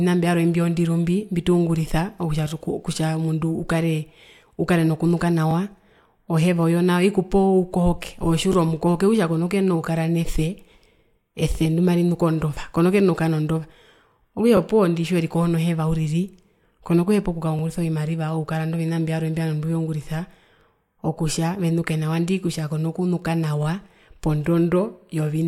vina mbyo vyarwe imbyo vyondiru mbi mbituungurisa kutja kutja omundu ukare nokunuka nawa oheva nao ikupa oukohoke ove tjiuru omukohokeokutja kona kuyenena okukara nese ese ndimarinuka ondova kona kuyenena okukara nondova okutja opuwo indi tjiwerikohonoheva uriri kona kuhepa okukaungurisa ovimariva okukaranda ovina imbyo vywarwe ovandu mbiveungurisa kutja venuke nawa andii kutja kona kunuka nawa pondondo yovina